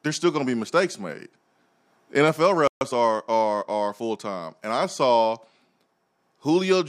there's still going to be mistakes made. NFL refs are are are full time, and I saw Julio